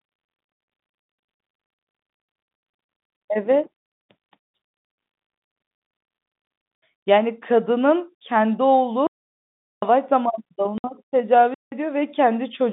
Evet. Yani kadının kendi oğlu savaş zamanında ona tecavüz ediyor ve kendi